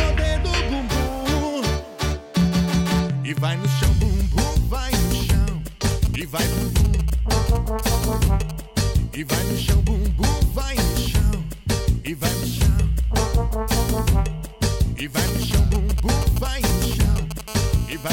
poder do bumbum. E vai no chão, bumbum, vai no chão. E vai bumbum. E vai no chão, bumbum, vai no chão. E vai no chão. E vai no chão, bumbum, vai no chão. E vai